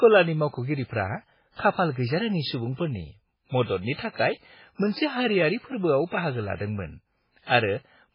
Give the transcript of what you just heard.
गलानि मावख'गिरिफ्रा खाफाल गैजारोङै सुबुंफोरनि मददनि थाखाय मोनसे हारियारि फोर्बोआव बाहागो लादोंमोन आरो